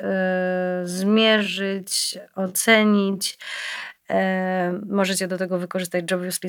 e, zmierzyć, ocenić. Możecie do tego wykorzystać Jobiously,